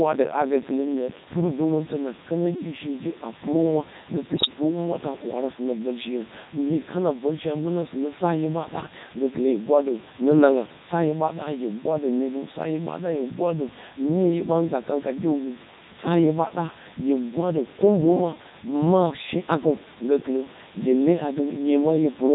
gwadə ha gəkɨləmua purdərə tona konə je she jea purohumwa gelsɨlə purohumwada ɓwaara sɨnə bolshe hue kana bolse a mɨna sɨnə sa hue ɓa ɗa gokwə hye gwadə nonangya sa hye ɓa ɗa hye gwadə myedəw sa hye ɓa uye gwadə mye wun ɓa nza karan ka indegu sa hue ɓa ɗa hye gwadə kondoma ma shi hakəw gokɨlə hue le a dɨ hye gbau